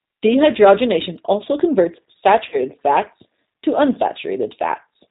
Dehydrogenation also converts saturated fats to unsaturated fats.